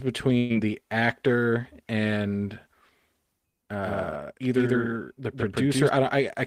between the actor and uh, either the producer. I, I I